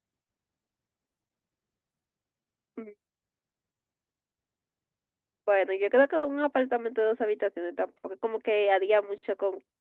Bueno, yo creo que un apartamento de dos habitaciones tampoco es como que haría mucho con